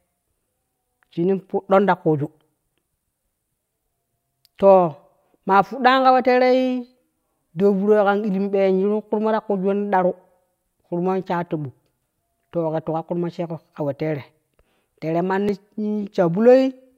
shinin ⼲uddon ta kuuju to maa ⼲udɗan ka we teerei doo vuroi kan ilmi ɓei yiru kurmo ta kuju in ɗaru kurmon in shatto ɓuk to ke tukka kurmo sheego ka we teere teere manni shabuloi